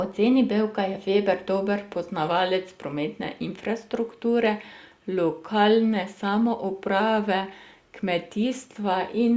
oceni Bevka je Veber dober poznavalec prometne infrastrukture, lokalne samouprave, kmetijstva in